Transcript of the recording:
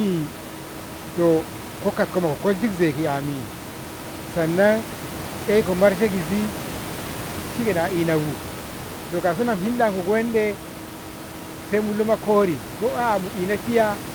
baimi'i kai katko to ko kolti zaiki yami sannan yak ko marshe kisi saikenan a inabu kauso nahinɗanko ki wande saiku lamakori ko aa mu lama tiya